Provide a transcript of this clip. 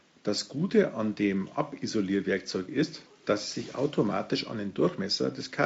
Das Gute an dem Abisolierwerkzeug ist, dass es sich automatisch an den Durchmesser des